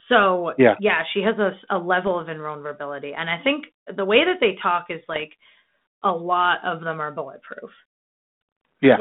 So yeah, yeah she has a, a level of invulnerability. And I think the way that they talk is like a lot of them are bulletproof. Yeah.